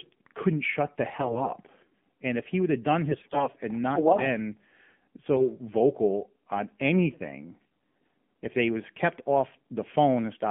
couldn't shut the hell up. And if he would have done his stuff and not wow. been so vocal on anything, if they was kept off the phone and stopped